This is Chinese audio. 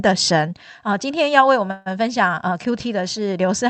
的神。啊，今天要为我们分享呃 Q T 的是刘思